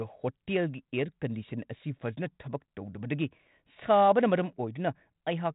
ꯍꯣꯇꯦꯜꯒꯤ air condition ꯑꯁꯤ ꯐꯖꯅ ꯊꯕꯛ ꯇꯧꯗꯕꯗꯒꯤ ꯁꯥꯕꯅ ꯃꯔꯝ ꯑꯣꯏꯗꯨꯅ ꯑꯩꯍꯥꯛꯄꯨ